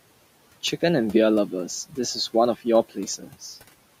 chicken and beer lovers this is one of your places